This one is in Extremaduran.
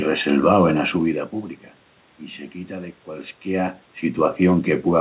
reselvau ena su vida púbrica, i se quita de qualisquiá sitación que puea